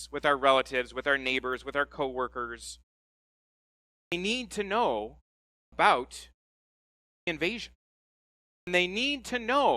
with our relatives, with our neighbors, with our coworkers. They need to know about the invasion. And they need to know